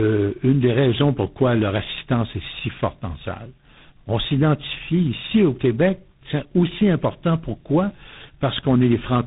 euh, une des raisons pourquoi leur assistance est si forte en salle. On s'identifie ici au Québec, c'est aussi important. Pourquoi? Parce qu'on est des